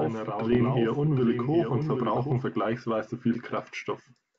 einen rauen Lauf, drehen eher unwillig hoch und verbrauchen vergleichsweise viel Kraftstoff.